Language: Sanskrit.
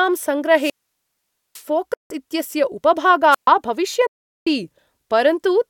सङ्ग्रहे फोकस् इत्यस्य उपभागाः भविष्यन्ति इति, परन्तु